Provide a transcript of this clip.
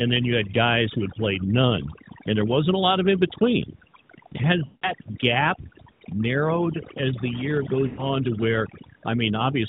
and then you had guys who had played none, and there wasn't a lot of in between. Has that gap narrowed as the year goes on to where, I mean, obviously,